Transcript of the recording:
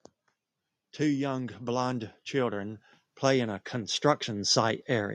Two young blond children play in a construction site area.